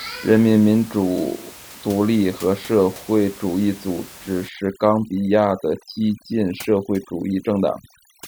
人民民主独立和社会主义组织是冈比亚的激进社会主义政党。